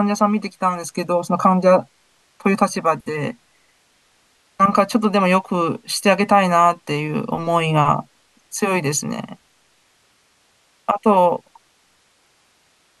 者さん見てきたんですけど、その患者という立場で、なんかちょっとでもよくしてあげたいなっていう思いが強いですね。あと、